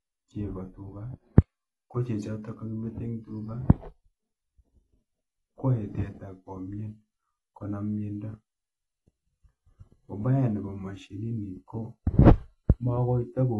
chego tuga, ko chechoto kakimete eng tuga kwoe teta komien, konam miendo. Ubaya nepo mashinini ko makoi